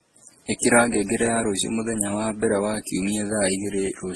ikira ngengere ya ruciu mũthenya wa mbere wa kiumia thaa igiri